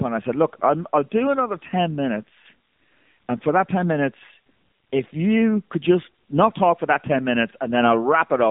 point I said, Look, i will do another 10 minutes. And for that 10 minutes, if you could just not talk for that 10 minutes and then I'll wrap it up,